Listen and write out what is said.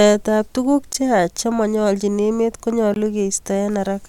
Aet ab tukuk cheyach chemanyoljin emet konyolu keisto eng haraka